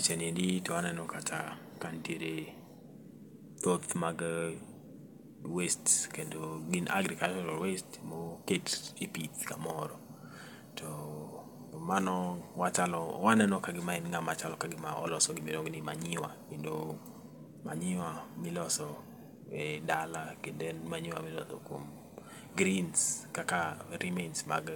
picha niendi to waneno kacha ka nitiere thoth mag waste kendo gin agricultural waste ma oket e pith kamoro. To mano, wachalo, waneno kagima en ng'ama chalo kagima oloso gima iluongo ni manyiwa kendo manyiwa miloso e dala kendo en manyiwa miloso kuom greens kaka remains mag